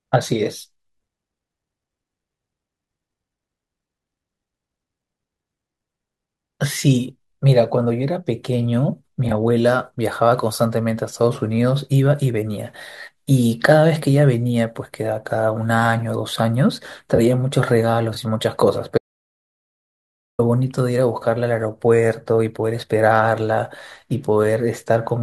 Así es. Sí, mira, cuando yo era pequeño, mi abuela viajaba constantemente a Estados Unidos, iba y venía. Y cada vez que ella venía, pues que era cada un año, dos años, traía muchos regalos y muchas cosas. Pero lo bonito de ir a buscarla al aeropuerto y poder esperarla y poder estar con